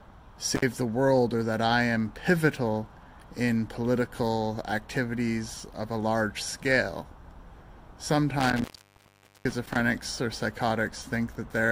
save the world or that I am pivotal in political activities of a large scale. Sometimes schizophrenics or psychotics think that they're